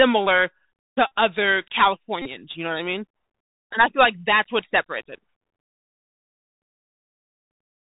similar to other Californians, you know what I mean? And I feel like that's what separates it.